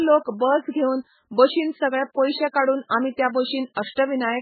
लोक बस घेवन, बशीन सगळे पयशे काडून आमी त्या बशीन अष्टविनायक